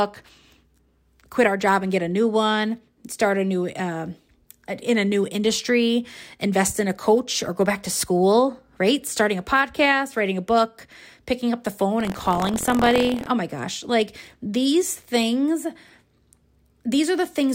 quit our job and get a new one, start a new uh, in a new industry, invest in a coach or go back to school, right? Starting a podcast, writing a book, picking up the phone and calling somebody. Oh my gosh, like these things these are the things